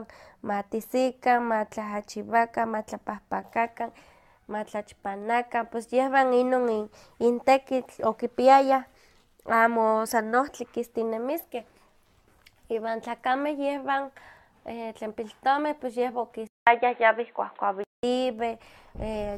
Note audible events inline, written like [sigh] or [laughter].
ma tisikan, ma tlahachiwakan, ma tlapahpakakan, ma tlachpanakan, pues yehwan inon i- intekitl okipiayah, amo san ohtli kistinemiskeh, iwan tlakameh yehwan [hesitation] tlen piltomeh pues yehwan pkisayah, yawih kuahkuawitiweh, [hesitation]